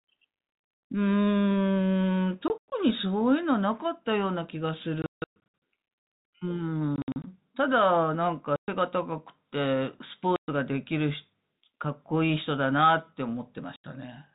うーん、特にそういうのなかったような気がする。うん。ただ、なんか背が高くて、スポツができるし、かっこいい人だなって思ってましたね。